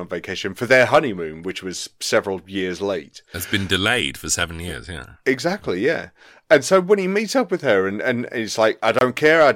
on vacation for their honeymoon, which was several years late. has been delayed for seven years, yeah. Exactly, yeah. And so when he meets up with her and, and it's like, I don't care. I